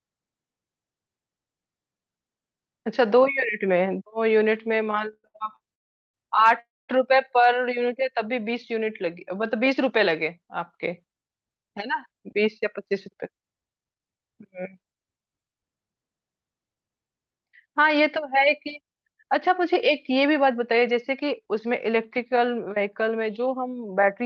अच्छा दो यूनिट में दो यूनिट में मान लो आप आठ रुपए पर यूनिट है तब भी बीस यूनिट लगे मतलब बीस रुपए लगे आपके है ना बीस या पच्चीस रुपए हम्म। हाँ ये तो है कि अच्छा मुझे एक ये भी बात बताइए जैसे कि उसमें इलेक्ट्रिकल व्हीकल में जो हम बैटरी